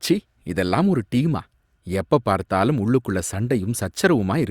ச்சீ, இதெல்லாம் ஒரு டீமா, எப்பப் பார்த்தாலும் உள்ளுக்குள்ள சண்டையும் சச்சரவுமா